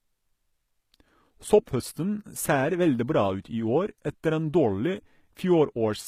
- Sopphøsten ser veldig bra ut i år, etter en dårlig fjorårssesong,